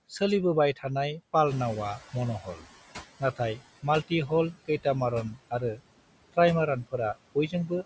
सोलिबोबाय थानाय पालनावआ मन'हल, नाथाय माल्टी-हल कैटामारन आरो ट्राइमारानफोरा बयजोंबो